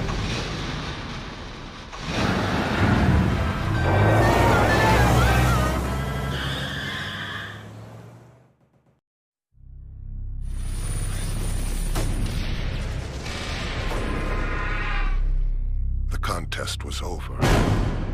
Test was over.